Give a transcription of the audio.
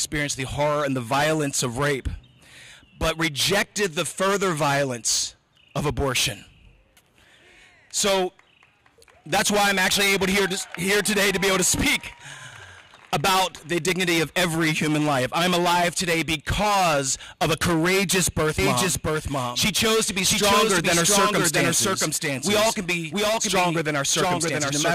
experienced the horror and the violence of rape but rejected the further violence of abortion. So that's why I'm actually able to here, here today to be able to speak about the dignity of every human life. I'm alive today because of a courageous birth mom. She chose to be stronger than her circumstances. We all can be stronger than our circumstances, no matter